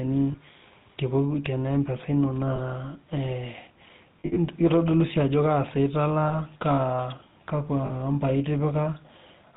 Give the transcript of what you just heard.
iropiyiani tena mpesa ino naa, ee kitodolu sii ajo kasaa italaa kakwa ampai itipika